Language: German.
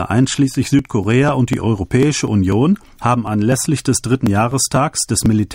einschließlich Südkorea und die Europäische Union, haben anlässlich des dritten Jahrestags des